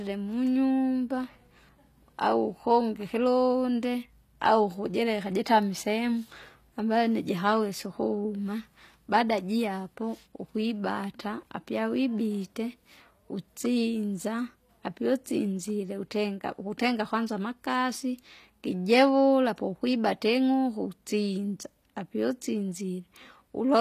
munyumba, au ukonge ikilunde, au ukujileka jitame isemu mabayo nijihawesa ukuuma. Baada jiapo ukwibata. apyawibite, utsinza, apyausinzire utenga ukutenga kwanza amakasi, kijevula poukwibate ing'uku utsinza, apiusizure, uloveka